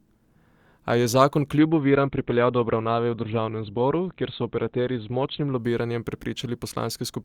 A je zakon kljub oviram pripeljal do obravnave v državnem zboru, kjer so operaterji z močnim lobiranjem prepričali poslanske